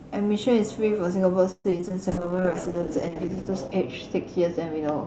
admission is free for Singapores citizens and permanent residents and visitors aged six years and below